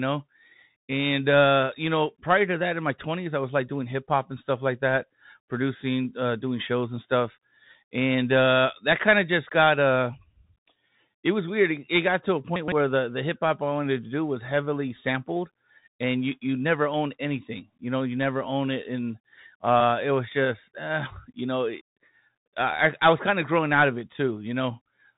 know. And uh, you know, prior to that in my 20s, I was like doing hip hop and stuff like that, producing, uh doing shows and stuff. And uh that kind of just got uh it was weird. It, got to a point where the the hip hop I wanted to do was heavily sampled and you you never own anything. You know, you never own it and uh it was just uh, you know, it, I I was kind of growing out of it too, you know